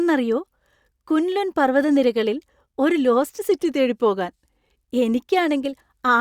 എന്താണെന്നറിയോ? Kunlun പർവതനിരകളിൽ ഒരു ലോസ്റ്റ് സിറ്റി തേടിപ്പോകാൻ. എനിക്കാണെങ്കിൽ